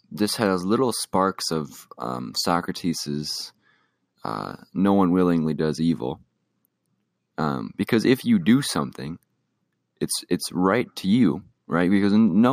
this has little sparks of um, socrates's uh, no one willingly does evil um, because if you do something it's it's right to you right because no